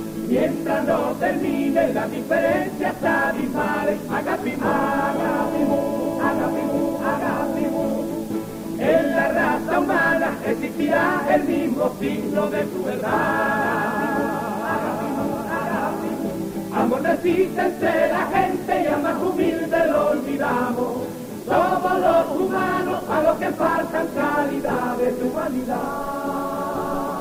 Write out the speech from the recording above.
no termine, la diferencia está dispare. Agapimú, agapimú, agapimú, En la raza humana existirá el mismo signo de crueldad. Amor no existe entre la gente y a más humilde lo olvidamos. Somos los humanos a los que faltan calidad de humanidad.